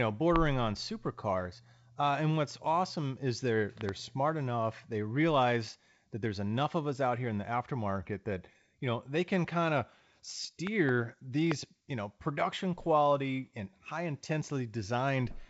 know, bordering on supercars. Uh, and what's awesome is they're they're smart enough. They realize that there's enough of us out here in the aftermarket that you know they can kind of steer these you know production quality and high intensity designed